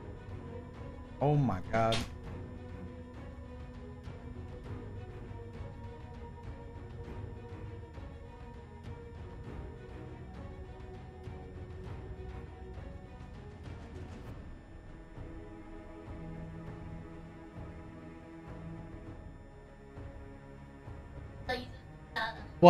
Oh my god.